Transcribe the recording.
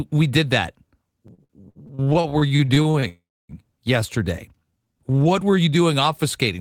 we did that. What were you doing yesterday? What were you doing obfuscating,